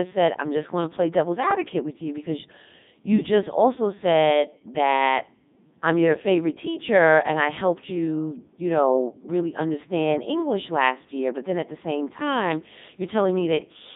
just said I'm just going to play devil's advocate with you because you just also said that I'm your favorite teacher and I helped you, you know, really understand English last year, but then at the same time, you're telling me that